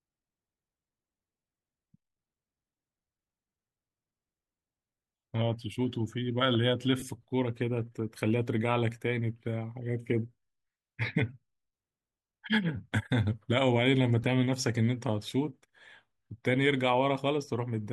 اه تشوط وفي بقى اللي هي تلف الكورة كده ت- تخليها ترجع لك تاني بتاع حاجات كده لا وبعدين لما تعمل نفسك ان انت هتشوط التاني يرجع ورا خالص تروح مديها